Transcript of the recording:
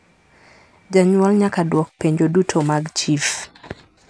Janyuol nyaka duok penjo duto mag chif